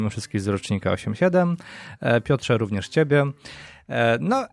wszystkich z rocznika 87. E, Piotrze, również ciebie. E, no